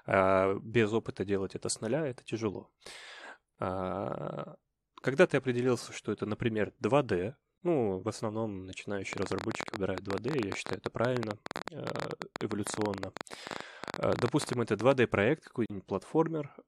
А без опыта делать это с нуля это тяжело. А когда ты определился, что это, например, 2D, ну, в основном начинающие разработчики выбирают 2D, я считаю это правильно, а, эволюционно. А, допустим, это 2D-проект, какой-нибудь платформер,